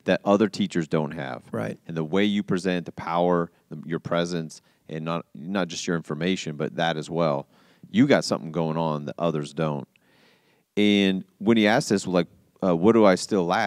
that other teachers don't have. Right. And the way you present the power, the, your presence, and not not just your information, but that as well. You got something going on that others don't. And when he asked this, like, uh, what do I still lack?